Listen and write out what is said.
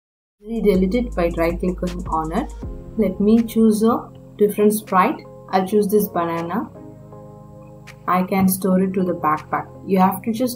can easily delete it by right clicking on it. Let me choose a different sprite. I'll choose this banana I can store it to the backpack. You have to just